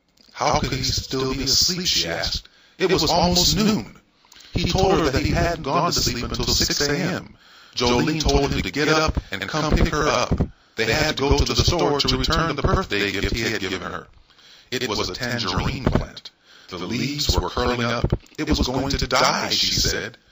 How could he still be asleep, she asked. It was almost noon. He told her that he hadn't gone to sleep until 6 a.m. Jolene told him to get up and come pick her up. They had to go to the store to return the birthday gift he had given her. It was a tangerine plant. The leaves were curling up. It was going to die, she said.